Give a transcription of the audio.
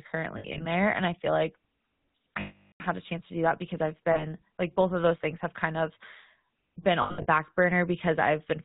currently in there. And I feel like I had a chance to do that because I've been like both of those things have kind of been on the back burner because I've been